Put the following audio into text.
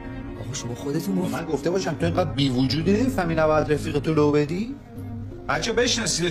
آقا شما خودتون گفت من گفته باشم تو اینقدر بی وجودی نمیفهمی نباید رفیق تو لو بدی بچا بشناسیدش